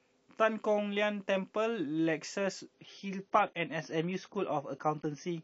Tan Kong Tian Temple Luxus Hill Park and S M U School of Accountancy